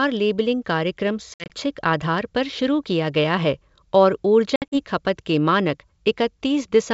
labelling कार्यक्रम स्वैच्छिक आधार पर शुरू किया गया है और ऊर्जा की खपत के मानक इकतीस